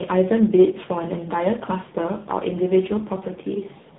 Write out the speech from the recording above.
either bid for an entire cluster or individual properties